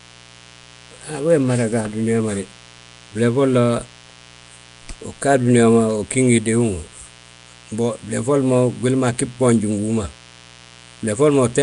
Wee mmada ga a dúniyaa ma de, flee folla uga a dúniyaa ma, ugí ngi deŋúw. Nboŋ flee foli mo, gwili maa ggi gboonje ngi húma. Flee foli ma utin